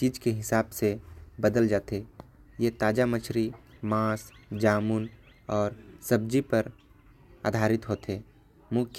हिसाब से बदल जाथे। एमन के सब्जी ताजा मछली मांस। जामुन अउ सब्जी पर आधारित होथे।